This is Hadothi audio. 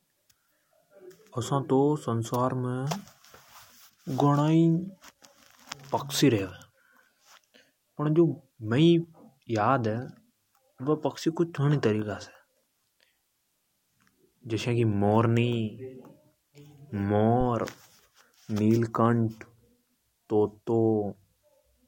असा तो संसार में घणा ही पक्षी रेवे। फण जो मेइ याद haie वे पक्षी कुछ अण तरीका से है। जस्या की मोर, मॉर्नि, नीलकंठ, तोतो।